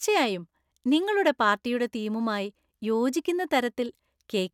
തീർച്ചയായും! നിങ്ങളുടെ പാർട്ടിയുടെ തീമുമായി യോജിക്കുന്ന തരത്തിൽ കേക്ക്